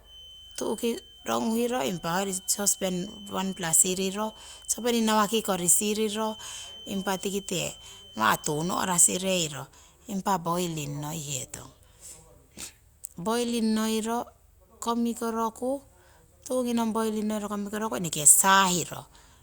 tu'uki ronghiro hoyori sosopeni wanpla siriro impa tikite tuu no'ra sireiro. Impa boiling noihetong, boiling noiro komikoroku tuugi nong boiling noiro komikoroku eneke sahiro.